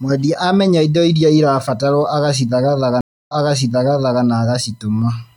Mwendia amenya indo iria irabatarwo agacithagathaga na agacitũma